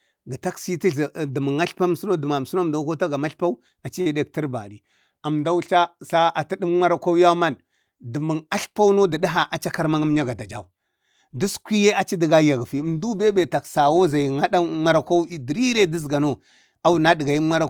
ga taksetu dəman atlpan, əmdan kotə ga ci ma atlpan, achiye nek tərbar zmda tla, tla atədək markwauna yauman dəmuk jlapo no aci adha aci a karmaram əmdu zayi marakwau agari dərire asgano aci nagayi mara